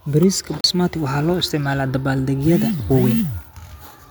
Bariiska Basmati waxaa loo isticmaalaa dabaaldegyada waaweyn.